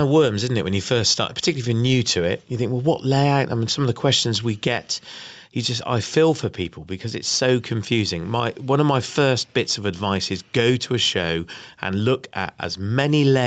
of worms, isn't it? When you first start, particularly if you're new to it, you think, well, what layout? I mean, some of the questions we get, you just I feel for people because it's so confusing. My one of my first bits of advice is go to a show and look at as many